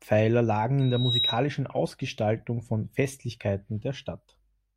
lagen in der musikalischen Ausgestaltung von Festlichkeiten der Stadt.